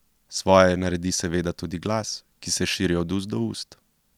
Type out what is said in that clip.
Svoje naredi seveda tudi glas, ki se širi od ust do ust.